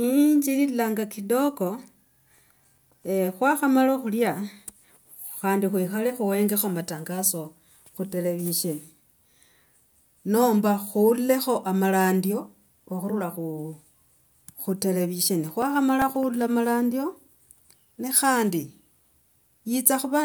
Niinjililanga kidogo, eeh khwakhamala khulia khandi khuikale khuhengekho matagaso khu television. Nomba khuululekho amaladyo akhurula khu. khutelevision. Khwakha mala khuula malandyo, ne khandi yitsa khuvane